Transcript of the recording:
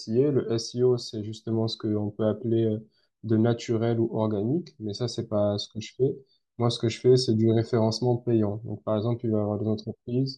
SIA. Le SEO, c'est justement ce qu'on peut appeler euh, de naturel ou organique, mais ça, c'est pas ce que je fais. Moi, ce que je fais, c'est du référencement payant. Donc, par exemple, il va y avoir des entreprises